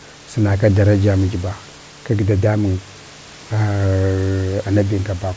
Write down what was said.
sunaka darasa makibagh, kag dadamun a amabinka bakon